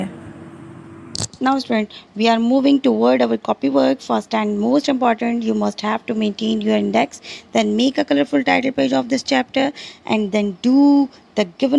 Now, student, we are moving toward our work. First and most important, you must have to maintain your index. Then make a colorful title page of this chapter and then do the given